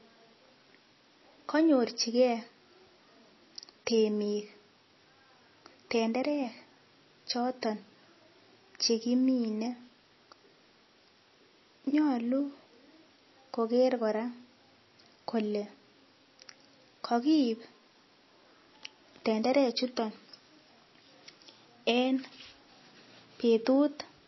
kanyorchike temik tenderek choton chekimine nyolu koker kora kole kokiib tenderechuton en betut